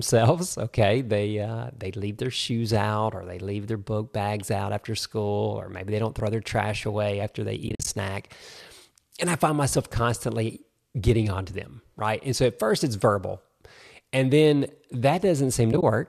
themselves. Okay, they uh, they leave their shoes out, or they leave their book bags out after school, or maybe they don't throw their trash away after they eat a snack. And I find myself constantly getting onto them, right? And so at first it's verbal, and then that doesn't seem to work.